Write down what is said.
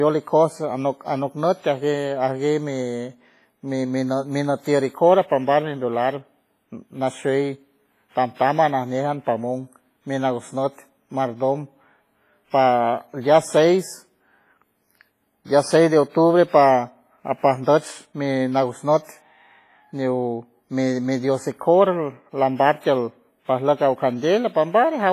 ikojts anok an ok nüt ajgue mi- mi- mi notier ikor pambar iniw lar nashuey tamtamha najñe an pamon mi nagush nüt mardom pa dia seis dia seis de octubre par ajpan nduch mi nagush nüt ñiw mi dios ikor lambar tiel pajlack aojke kandel pambar